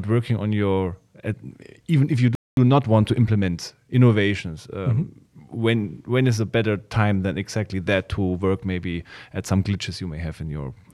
working on your, uh, even if you do not want to implement innovations, um, mm-hmm when when is a better time than exactly that to work maybe at some glitches you may have in your